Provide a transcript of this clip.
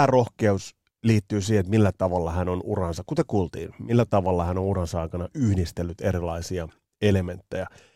rohkeus liittyy siihen, että millä tavalla hän on uransa, kuten kuultiin, millä tavalla hän on uransa aikana yhdistellyt erilaisia elementtejä.